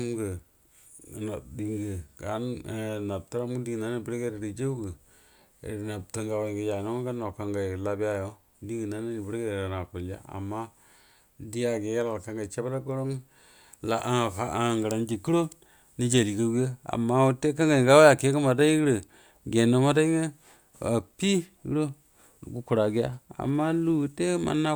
gə diengu gan mabtɛra ɗiengə nanani burdo raj au ngəo nabga labio yo ɗiengə nanani burge dəgcim akurlja amma die agegallay kangay cəabalale cəabala lc ngwə ah ah gəran jəkə guəro nəji aki gaguya amma wute kangan ngagway akeyə maday gere gyennow maday ngo affi guəro gukuru gə ya, amma lugu gəte menna